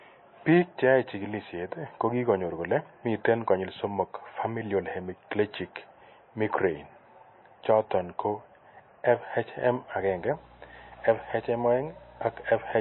Biik cheyoe chigilisiet kokikonyor kole miten konyil somok Familial hemiplegic migraine choton ko FHM1,FHM2 ak